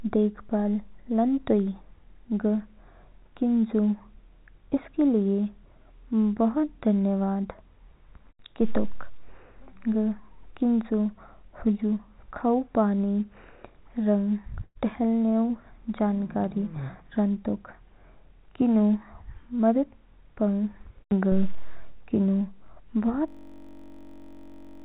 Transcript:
देखभाल लानतोई? ग किनजू इसके लिए बहुत धन्यवाद केतोक। ग किनजू हजू खाऊ पानी रंग टहलानेऊ जानकारी रानतोक। किनू मदद पंग ग किनके बहुत